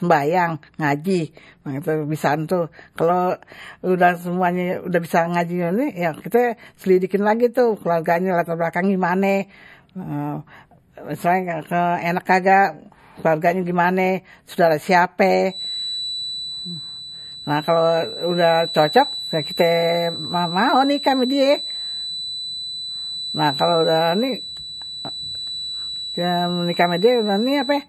sembahyang ngaji. udah bisa ntu. kalo semuanye udah bisa ngaji nih, kite selidikin lagi tuh keluarganye latar belakangnye gimane, enak kagak keluarganye gimane, sodara siape. nah kalo udah cocok kite, mau nikah ama die, nah kalo udah nih